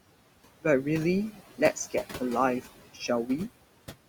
but really let's get a life shall we